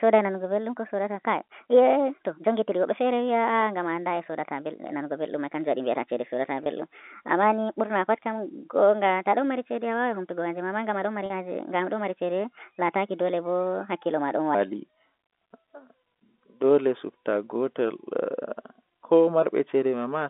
tomi heɓi siwtaare E njalbi ɗiɗɗi, miɗo yiɗi waɗde jokkondirde e mawniraaɓe e rewbataaɗe miijii. Miɗo yiɗi faalaa ko waɗde hooɓe e keewal walla miɗo waɗde laawol torooji